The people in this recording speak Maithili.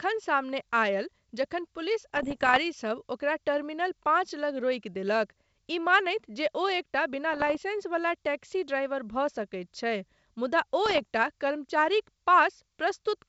तखन सामने आयल जखन पुलिस अधिकारीसभ ओकरा टर्मिनल पाँच लग रोकि देलक, ई मानैत जे ओ एकटा बिना लाइसेंस वला टैक्सी ड्राइवर भऽ सकैत छै, मुदा ओ एकटा कर्मचारीक पास प्रस्तुत